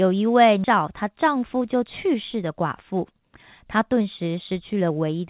有一位少她丈夫就去世的寡妇，她顿时失去了唯一